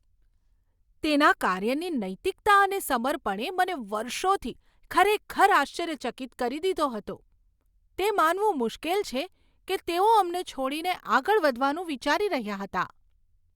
તેના કાર્યની નૈતિકતા અને સમર્પણએ મને વર્ષોથી ખરેખર આશ્ચર્યચકિત કરી દીધો હતો, તે માનવું મુશ્કેલ છે કે તેઓ અમને છોડી આગળ વધવાનું વિચારી રહ્યાં હતાં.